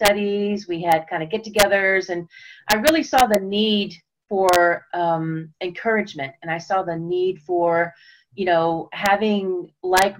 studies. We had kind of get-togethers, and I really saw the need for um, encouragement, and I saw the need for, you know, having